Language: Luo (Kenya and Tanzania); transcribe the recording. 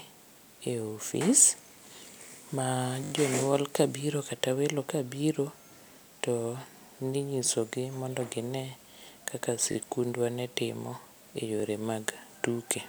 ofis ma jonyuol kabiro kata welo kabiro to ninyisogi mondo gine kaka sikundwa ne timo e yore mag tuke.